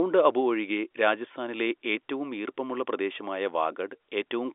mount Abu ഒഴികെ, രാജസ്ഥാനിലെ ഏറ്റവും ഈർപ്പമുള്ള പ്രദേശമായ വാഗഡ്, ഏറ്റവും